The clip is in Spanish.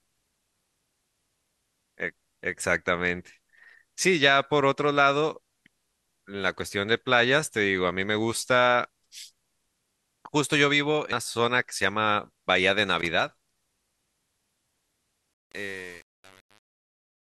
E- Exactamente. Sí, ya por otro lado, en la cuestión de playas, te digo, a mí me gusta, justo yo vivo una zona que se llama Bahía de Navidad. Eh, la verdad,